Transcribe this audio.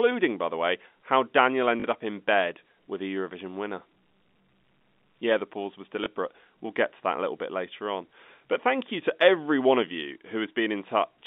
including, by the way, how Daniel ended up in bed with a Eurovision winner. Yeah, the pause was deliberate. We'll get to that a little bit later on. But thank you to every one of you who has been in touch